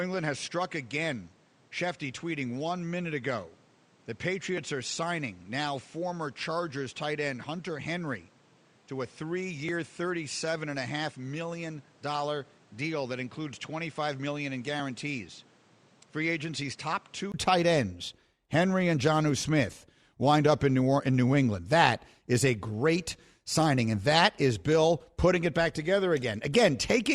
England has struck again Shefty tweeting one minute ago the Patriots are signing now former Chargers tight end Hunter Henry to a three year, $37.5 million deal that includes $25 million in guarantees. Free agency's top two tight ends, Henry and Jonnu Smith, wind up in New, or- in New England. That is a great signing, and that is Bill putting it back together again. Again, taking